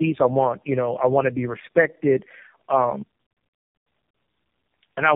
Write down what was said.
peace i want you know i want to be respected um and i